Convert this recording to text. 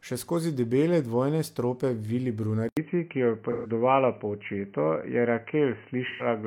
Še skozi debele dvojne strope v vili brunarici, ki jo je podedovala po očetu, je Rakel slišala